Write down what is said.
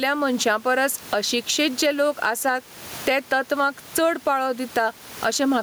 मनशां परस अशिक्षीत जे लोक आसात ते तत्वांक चड पाळो दिता अशें म्हाका